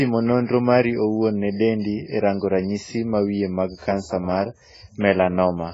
timo nonro mari owuon ne dendi e rango ranyisi mawiye mag kansa mar 'melanoma'.